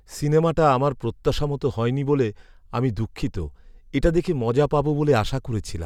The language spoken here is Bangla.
সিনেমাটা আমার প্রত্যাশা মতো হয়নি বলে আমি দুঃখিত। এটা দেখে মজা পাবো বলে আশা করেছিলাম।